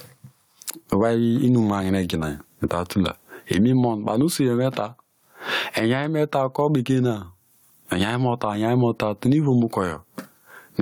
uvay inumahine gina etatula inum nu mimon banu uswey meta enyaymota tutunuivom ukoyo